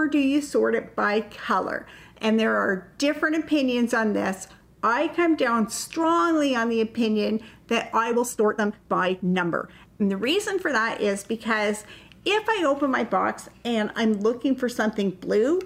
do you sort it by color? And there are different opinions on this. I come down strongly on the opinion that I will sort them by number. And the reason for that is because if I open my box and I'm looking for something blue,